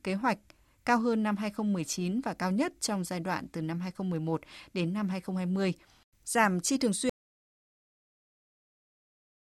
kế hoạch cao hơn năm 2019 và cao nhất trong giai đoạn từ năm 2011 đến năm 2020. Giảm chi thường xuyên